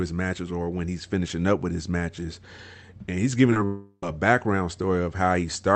his matches, or when he's finishing up with his matches and he's giving a, a, background story of how he